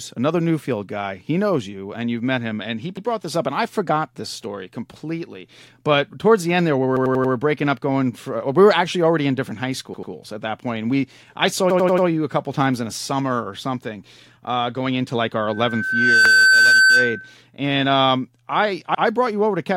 another Newfield guy. He knows you, and you've met him, and he brought this up, and I forgot this story completely. But towards the end there, where we're breaking up, going for, uh, we were actually already in different high schools at that point, and we I saw you a couple times in a summer or something uh, going into like our 11th year, 11th grade. And um, I, I brought you over to